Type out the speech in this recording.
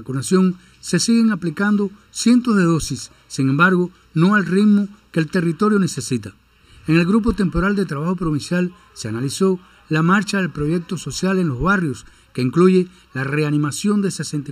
vacunación se siguen aplicando cientos de dosis, sin embargo, no al ritmo que el territorio necesita. En el Grupo Temporal de Trabajo Provincial se analizó la marcha del proyecto social en los barrios que incluye la reanimación de 64